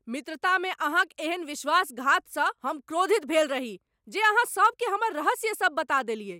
मित्रता में अहाँक एहन विश्वासघात स हम क्रोधित भेल रही जे अहाँ सब के हमर रहस्य सब बता देलियै।